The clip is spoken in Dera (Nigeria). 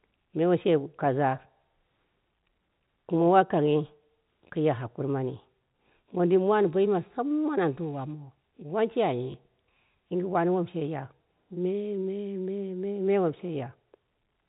me woshe kaza, kumowo a kanghi kaye hakuri mani mondin muu an yilma musamman an do wamowo, wanshe ai nye yingu wane wom she ya me me me me wom she ya